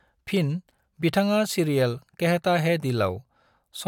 फिन, बिथाङा सिरियेल कहता है दिलआव